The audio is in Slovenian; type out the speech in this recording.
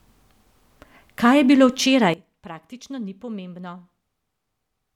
Kaj je bilo včeraj, praktično ni pomembno.